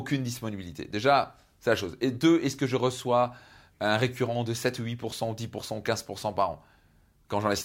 aucune disponibilité. Déjà, c'est la chose. Et deux, est-ce que je reçois un récurrent de 7 ou 8%, 10%, 15% par an quand j'investis